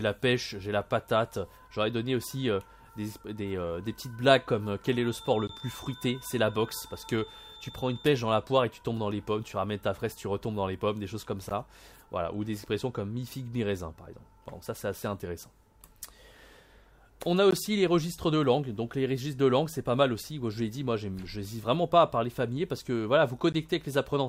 la pêche, j'ai la patate. J'aurais donné aussi euh, euh, des, petites blagues comme euh, quel est le sport le plus fruité C'est la boxe, parce que tu prends une pêche dans la poire et tu tombes dans les pommes, tu ramènes ta fraise, tu retombes dans les pommes, des choses comme ça. Voilà, ou des expressions comme mi figue, mi raisin, par exemple. Donc ça, c'est assez intéressant. On a aussi les registres de langue. Donc les registres de langue, c'est pas mal aussi. Moi, je l'ai dit, moi, je n'hésite vraiment pas à parler familier parce que voilà, vous connectez avec les apprenants.